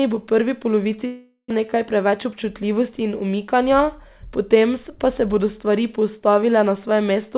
bo v prvi polovici nekaj preveč občutljivosti in umikanja, potem pa se bodo stvari postavile na svoje mesto